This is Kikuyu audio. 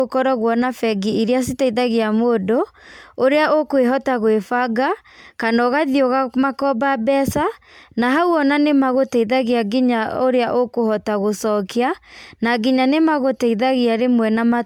nĩgũkoragwo na bengi iria citeithagia mũndũ, ũrĩa ũkũhota gwĩbanga, kanogathiĩ ũkamakomba mbeca, na hau ona nĩmagũteithagia nginya ũrĩa ũkũhota gũcokia, na nginya nĩmagũteithagia rĩmwe na